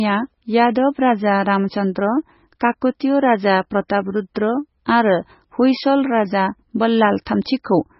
यादव राजा रामचन्द्र, काकतिय राजा प्रतापरुद्र आरो होयसल राजा बल्लाल थामथिखौ